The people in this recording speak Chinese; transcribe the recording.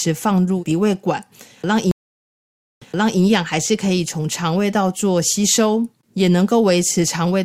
时放入鼻胃管，让营养还是可以从肠胃道做吸收，也能够维持肠胃